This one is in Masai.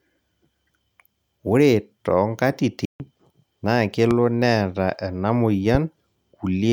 ore too nkatitin naa kelo neeta ena moyian kulie